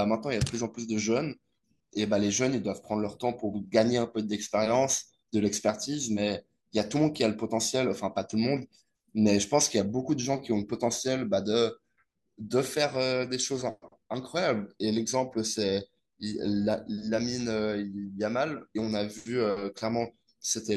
maintenant, il y a de plus en plus de jeunes et ben, les jeunes, ils doivent prendre leur temps pour gagner un peu d'expérience, de l'expertise, mais il y a tout le monde qui a le potentiel, enfin pas tout le monde, mais je pense qu'il y a beaucoup de gens qui ont le potentiel bah, de, de faire euh, des choses in- incroyables. Et l'exemple, c'est il- la, Lamine euh, Yamal, et on a vu euh, clairement, c'était